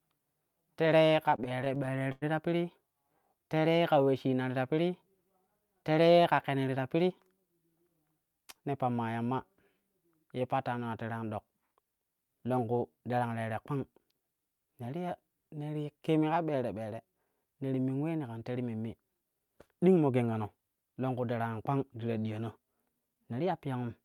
tere ye ka ɓere ti ta pirii, tere ye ka weshina ti ta piri, tere ye ka kie ti ta piri, ne pamma yamma ye pattano ti ta tere am ɗok. Longku darang teere kpang. Ne ti ya ne ti kemi ka ɓere ɓere ne ti min ulee ne kan te ti memme ding mo gengano longlu darangi kpang ti ta diyana ne ti ya piyangum,